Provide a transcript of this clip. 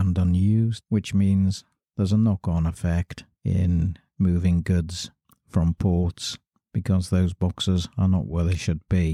unused, which means there's a knock on effect in moving goods from ports because those boxes are not where they should be.